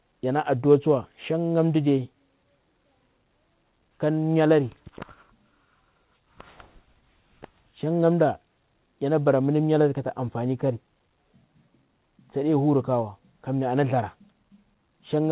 yana adua tsuwa shanga mda de kam mya kari, shanga mda yana bara mi mda myalari kata anfani khi kari tade huri ka ea kammya pana thdzjara. Shanga